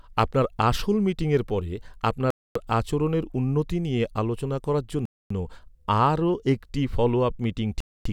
আপনার আসল মিটিংয়ের পরে, আপনার আচরণের উন্নতি নিয়ে আলোচনা করার জন্য আর একটি ফলো আপ মিটিং ঠিক